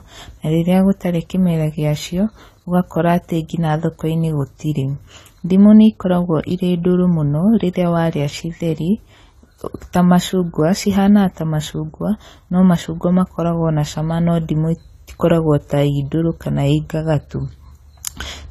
na rĩrĩa gũtarĩ kĩmera gĩa cio, ũgakora atĩ ngina thoko-inĩ gũtirĩ. Ndimũ nĩ ikoragwo irĩa ndũrũ mũno rĩrĩa warĩa ci theri, ta macungwa cihanaga ta macungwa, no macungwa makoragwo na cama no ndimũ itikoragwo ta ii ndũrũ kana ii ngagatu.